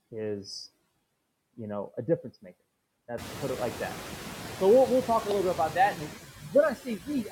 is, you know, a difference maker. Let's put it like that. So we'll, we'll talk a little bit about that. And when I say we,